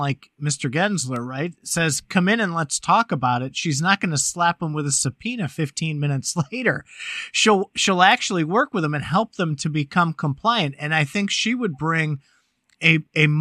unlike Mr. Gensler, right, says, come in and let's talk about it, she's not going to slap him with a subpoena 15 minutes later. She'll, she'll actually work with them and help them to become compliant. And I think she would bring a, a